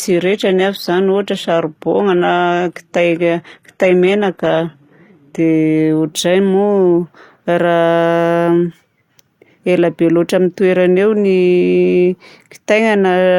tsy hirehitra ny afo izany. Ohatra izany charbon na kitay- kitay menaka a dia ohatran'izay moa raha ela be loatra amin'ny toerany eo ny kitay na